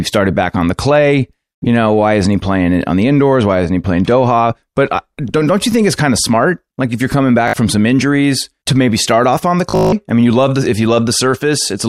started back on the clay you know, why isn't he playing on the indoors? Why isn't he playing Doha? But uh, don't don't you think it's kind of smart? Like if you're coming back from some injuries to maybe start off on the clay. I mean, you love the if you love the surface, it's a